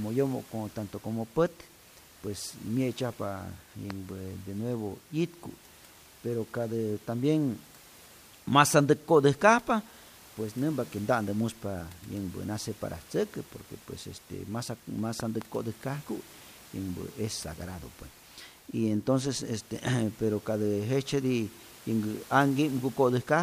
yomo como tanto como pät pues mye'tzyajpa yänhpä de nuevo 'yitku, pero katä tambien masantäk kotäjkajpa pues nämpa que nta'ntä muspa na separatzäkä, por que pues este masat masantäk kotäjkajku yänhpä es sagrado pue y entonces este pero katä jejtzyeti yänhä anhki'mku ko'täjkajpa